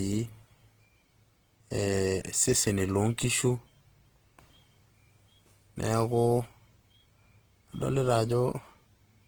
iseseni lonkishu. Neeku adolita ajo,